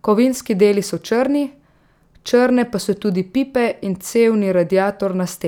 Kovinski deli so črni, črne pa so tudi pipe in cevni radiator na